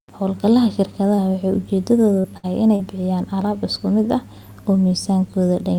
Hawlgallada shirkadu waxay ujeedadoodu tahay inay bixiyaan alaab isku mid ah oo miisaankeedu dhan